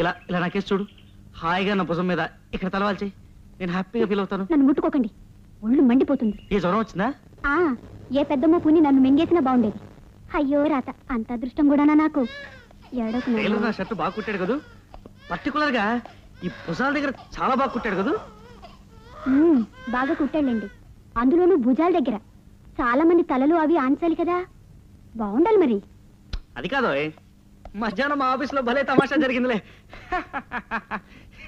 ఇలా ఇలా నాకేసి చూడు హాయిగా నా భుజం మీద ఇక్కడ తలవాల్చి నేను హ్యాపీగా ఫీల్ అవుతాను నన్ను ముట్టుకోకండి ఒళ్ళు మండిపోతుంది ఏ జ్వరం వచ్చిందా ఆ ఏ పెద్ద మూపుని నన్ను మింగేసినా బాగుండేది అయ్యో రాత అంత అదృష్టం కూడానా నాకు ఏడోకు షర్టు బాగా కుట్టాడు కదా పర్టికులర్గా ఈ భుజాల దగ్గర చాలా బాగా కుట్టాడు కదా బాగా కుట్టాడండి అందులోనూ భుజాల దగ్గర చాలా మంది తలలు అవి ఆన్సాలి కదా బాగుండాలి మరి అది కాదు మధ్యాహ్నం మా ఆఫీస్లో భలే తమాషా జరిగిందిలే